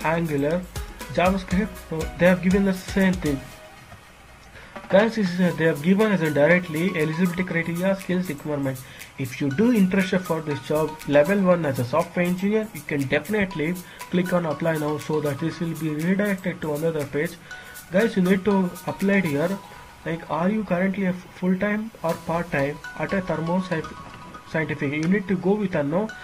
angular javascript so they have given the same thing Thus, they have given as a directly eligibility criteria skills requirement. If you do interested for this job level 1 as a software engineer, you can definitely click on apply now so that this will be redirected to another page guys you need to apply here like are you currently a full-time or part-time at a thermo scientific you need to go with a no